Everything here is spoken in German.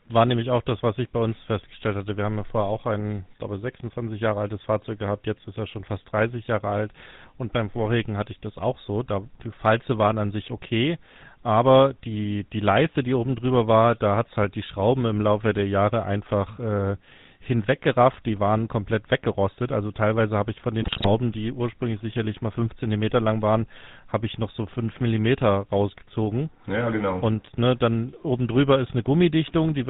war nämlich auch das, was ich bei uns festgestellt hatte. Wir haben ja vorher auch ein, glaube 26 Jahre altes Fahrzeug gehabt. Jetzt ist er schon fast 30 Jahre alt. Und beim vorigen hatte ich das auch so. Da, die Falze waren an sich okay, aber die, die Leiste, die oben drüber war, da hat es halt die Schrauben im Laufe der Jahre einfach äh, hinweggerafft. Die waren komplett weggerostet. Also teilweise habe ich von den Schrauben, die ursprünglich sicherlich mal 5 cm lang waren, habe ich noch so 5 mm rausgezogen. Ja, genau. Und ne, dann oben drüber ist eine Gummidichtung, die